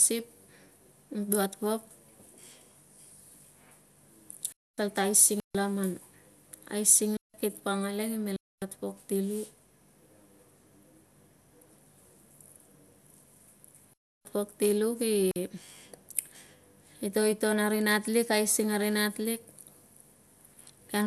asip buat pok kila pasal ta aising laman asingle kit paangale kime buat pok ti lu pok tilui ki itonton aari natlik aising ari ntlik kian